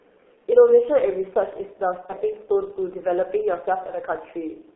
innovation and research is the stepping stone to developing yourself and the country